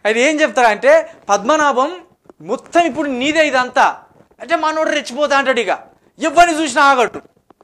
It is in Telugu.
ఆయన ఏం అంటే పద్మనాభం మొత్తం ఇప్పుడు నీదే ఇదంతా అంటే మనోడు రెచ్చిపోతా అంటాడు ఇక ఎవరిని చూసినా ఆగాడు